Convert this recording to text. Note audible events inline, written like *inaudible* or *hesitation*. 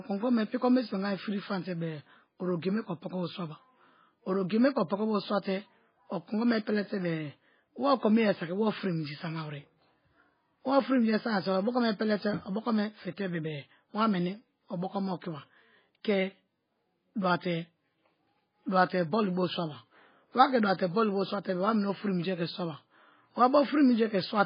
okongo me piko me simanga firi famate o ogiyeme ke opoko bo swaba o ogiye me ke opono swata okongo me pelete be-e, owa okome ye sabi wa ofri minji sama were wa ofriminji me samawere so oboko me pelete oboko me fite bebe-e wa meni oboko me okiba *hesitation* duwa-te bolibio bo swaba. Wa ke dwa-te bolibo swa te be ova meni bo ofriminji me ke swaba, wa bo ofriminji me ke swa